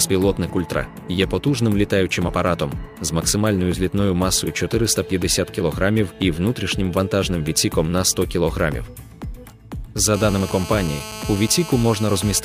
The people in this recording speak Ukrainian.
Безпілотник Ультра є потужним літаючим апаратом з максимальною злітною масою 450 кг і внутрішнім вантажним відсіком на 100 кг. За даними компанії, у відсіку можна розмістити